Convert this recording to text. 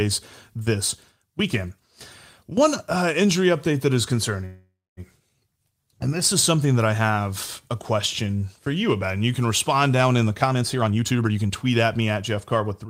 Jays this weekend. One uh, injury update that is concerning. And this is something that I have a question for you about. And you can respond down in the comments here on YouTube or you can tweet at me at Jeff Carr with